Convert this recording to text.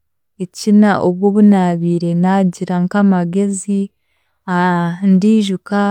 ekina obwo obunaabiire naagira nk'amagezi ndijuka